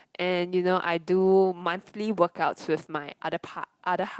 and you know I do monthly workouts with my other part~ other